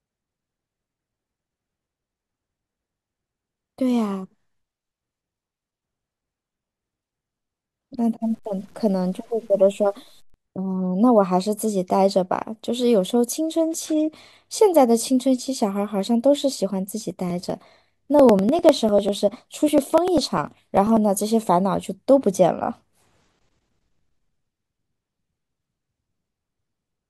对呀、那他们可可能就会觉得说，嗯，那我还是自己待着吧。就是有时候青春期，现在的青春期小孩儿好像都是喜欢自己待着。那我们那个时候就是出去疯一场，然后呢，这些烦恼就都不见了。